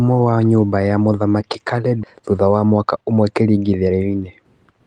ũmwe wa nyũmba ya mũthamaki Khaled thutha wa mwaka ũmwe kĩringithanĩrio-inĩ